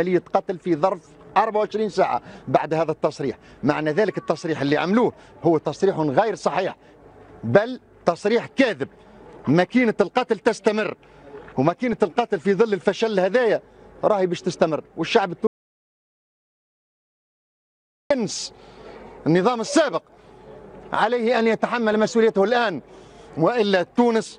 قتل في ظرف 24 ساعة بعد هذا التصريح معنى ذلك التصريح اللي عملوه هو تصريح غير صحيح بل تصريح كاذب ماكينه القتل تستمر وماكينه القتل في ظل الفشل هذايا راهي باش تستمر والشعب التونسي كنس النظام السابق عليه ان يتحمل مسؤوليته الان والا تونس